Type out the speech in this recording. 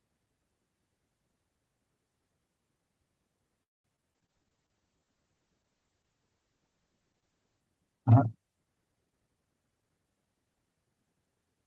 Ah.